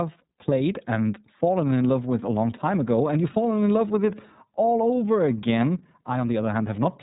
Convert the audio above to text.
have played and fallen in love with a long time ago, and you've fallen in love with it all over again. I, on the other hand, have not